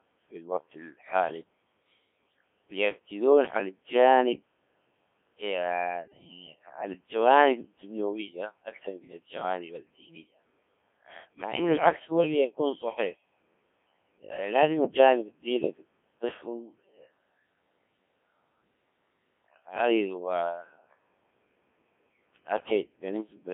في الوقت الحالي بيركزون على الجانب يعني على الجوانب الدنيوية أكثر من الجوانب الدينية مع انه العكس هو اللي يكون صحيح يعني لازم الجانب الديني في الطفل ايوه اكيد بنسبه